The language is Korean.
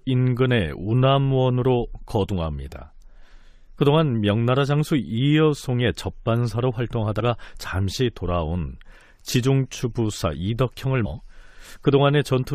인근의 우남원으로 거둥합니다. 그동안 명나라 장수 이여송의 접반사로 활동하다가 잠시 돌아온 지중추부사 이덕형을 그동안의 전투